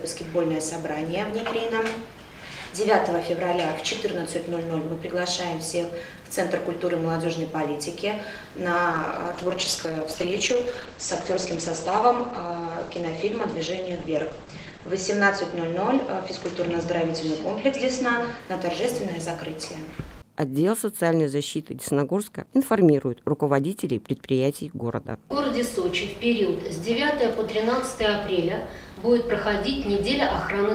баскетбольное собрание в Негрино. 9 февраля в 14.00 мы приглашаем всех в Центр культуры и молодежной политики на а, творческую встречу с актерским составом а, кинофильма «Движение вверх» в 18.00 э, физкультурно-оздоровительный комплекс Десна на торжественное закрытие. Отдел социальной защиты Десногорска информирует руководителей предприятий города. В городе Сочи в период с 9 по 13 апреля будет проходить неделя охраны